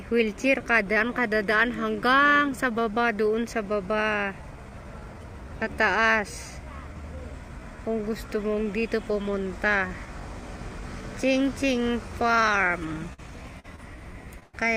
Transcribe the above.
wheelchair, kadaan, kadadaan hanggang sa baba, doon sa baba. Pataas. Kung gusto mong dito pumunta. Ching Ching Farm. Kaya